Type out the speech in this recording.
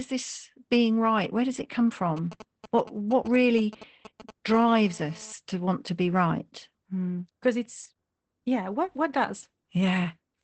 this being right? Where does it come from? What what really drives us to want to be right? Because hmm. mm. it's yeah. What what does? Yeah,